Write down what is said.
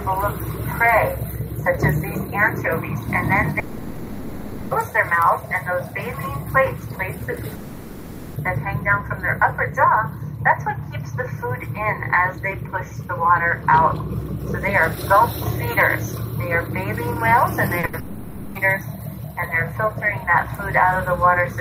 such as these anchovies, and then they close their mouths, and those baleen plates, plates of that hang down from their upper jaw, that's what keeps the food in as they push the water out. So they are gulp feeders. They are baleen whales, and they are feeders, and they're filtering that food out of the water